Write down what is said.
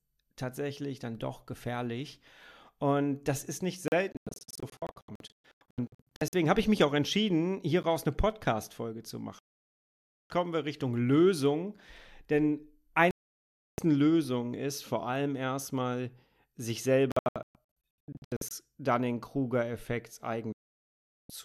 tatsächlich dann doch gefährlich. Und das ist nicht selten, dass das so vorkommt. Und deswegen habe ich mich auch entschieden, hieraus eine Podcast-Folge zu machen. kommen wir Richtung Lösung, denn eine Lösungen ist vor allem erstmal, sich selber des Dunning-Kruger-Effekts eigentlich zu